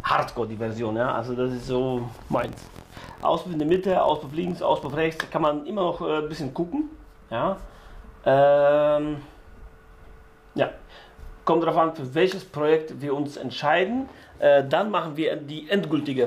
hardcore die Version. Ja? Also das ist so meins. Auspuff in der Mitte, Auspuff links, Auspuff rechts, kann man immer noch ein äh, bisschen gucken. Ja, ähm, ja. kommt darauf an, für welches Projekt wir uns entscheiden. Äh, dann machen wir die endgültige